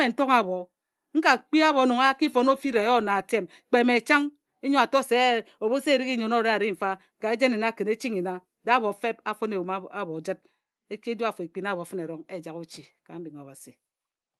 mme n tonghe abho n ka kpi abho a ki fon ofira eyo na atem kpe mme chang nnyo a to se e ebhu se erik nnyen owǝre a ri mfa ka ejen nna kǝn e ching nna dee abho feep a fon eyum abho jet e ki e du afo ekpin abho e jak ochi ka mbing Obhasi